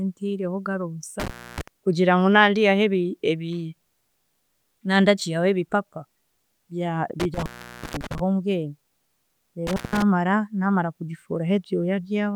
gunantireho garoosa kugira ngu naagihaho ebi- ebi- nandagiihaho ebipapa bya- mbwenu. Reero naamara, naamara kugifuraho ebyoya